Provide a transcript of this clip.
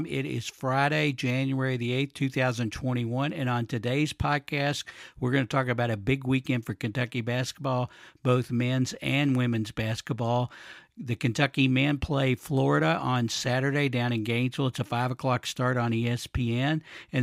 It is Friday, January the 8th, 2021. And on today's podcast, we're going to talk about a big weekend for Kentucky basketball, both men's and women's basketball. The Kentucky men play Florida on Saturday down in Gainesville. It's a 5 o'clock start on ESPN. And